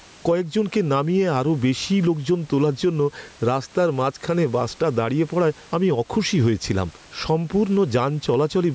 কয়েকজনকে নামিয়ে আরও বেশি লোকজন তোলার জন্য রাস্তার মাঝখানে বাসটা দাঁড়িয়ে পড়ায় আমি অখুশি হয়েছিলাম। সম্পূর্ণ যান চলাচলই